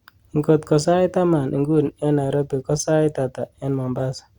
ing'ot ko sait taman inguni en nairobi ko tos sait ata en mombasa